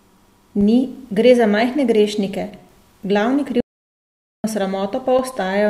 Ni, gre za majhne grešnike, glavni krivci sramoto pa ostajajo